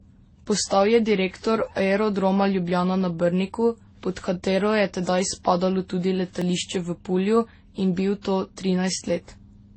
Postal je direktor Aerodroma Ljubljana na Brniku, pod katero je tedaj spadalo tudi letališče v Pulju, in bil to trinajst let.